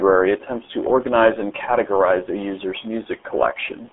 library attempts to organize and categorize a user's music collection.